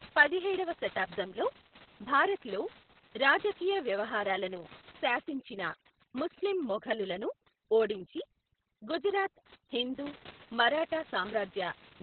పదిహేడవ శతాబ్దంలో, భారత్ లో రాజకీయ వ్యవహారాలను శాసించిన ముస్లిం మొఘలులను ఓడించి, గుజరాత్ హిందూ మరాఠా సామ్రాజ్య